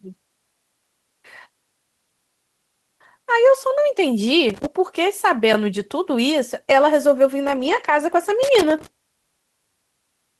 Aí eu só não entendi o porquê, sabendo de tudo isso, ela resolveu vir na minha casa com essa menina.